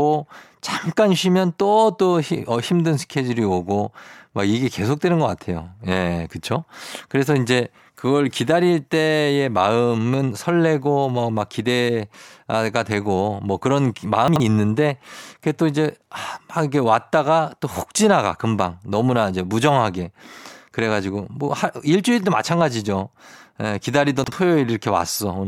잠깐 쉬면 또또 또 어, 힘든 스케줄이 오고 막 이게 계속되는 것 같아요. 예, 그쵸? 그래서 이제 그걸 기다릴 때의 마음은 설레고 뭐 막 기대가 되고 뭐 그런 마음이 있는데 그게 또 이제 아, 막 이게 왔다가 또혹 지나가 금방 너무나 이제 무정하게 그래가지고 뭐 하, 일주일도 마찬가지죠. 예, 기다리던 토요일 이렇게 왔어 오늘